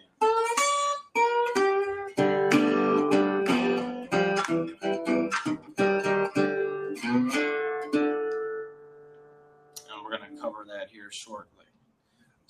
And we're going to cover that here shortly.